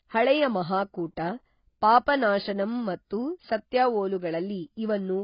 ಹಳೆಯ ಮಹಾಕೂಟ, ಪಾಪನಾಶನಂ ಮತ್ತು ಸತ್ಯಾವೋಲುಗಳಲ್ಲಿ ಇವನ್ನು